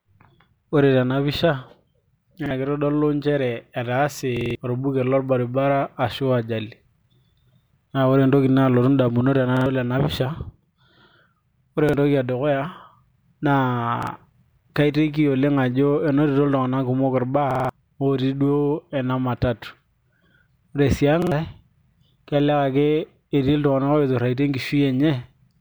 ore tenapisha naa kitodolu nchere etaase orbuket lorbaribara ashu ajali naa ore entoki naalotu indamunot tenadol ena pisha ore entoki edukuya naa kaiteki oleng ajo enotito iltung'anak kumok irbaa otii duo ena matatu ore sii enkay kelelek ake etii iltung'anak oiturraitie enkishui enye